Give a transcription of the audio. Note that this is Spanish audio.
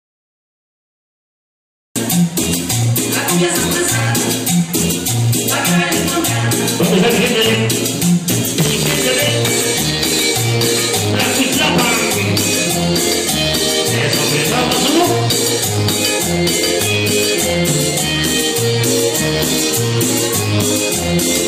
Todo el